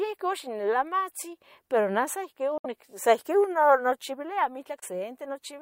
noiqui uxa nilamatzi, pero neh sa ihquin, unic sa ihquin nechchibilia amo itlah ocsente